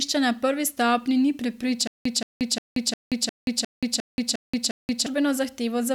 na prvi stopnji ni prepričal, tožbeno zahtevo